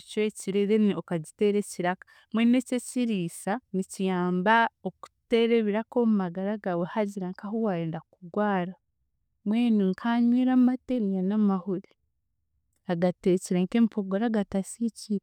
ecwekire then okagiteera ekiraka mbwenu eky'ekiriisa nikiyamba okuteera ebiraka omu magra gaawe haagira nk'ahu waayenda kugwara, mbwenu nkanywire amate ndya n'amahuri agateekire nk'empogora agatasiikire.